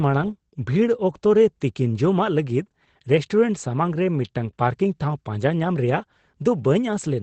ᱢᱟᱲᱟᱝ ᱵᱷᱤᱲ ᱚᱠᱛᱚᱨᱮ ᱛᱤᱠᱤᱱ ᱡᱚᱢᱟᱜ ᱞᱟᱹᱜᱤᱫ ᱨᱮᱥᱴᱩᱨᱮᱱᱴ ᱥᱟᱢᱟᱝ ᱨᱮ ᱢᱤᱫᱴᱟᱝ ᱯᱟᱨᱠᱤᱝ ᱴᱷᱟᱶ ᱯᱟᱸᱡᱟ ᱧᱟᱢ ᱨᱮᱭᱟᱜ ᱫᱚ ᱵᱟᱹᱧ ᱟᱸᱥ ᱞᱮᱱᱟ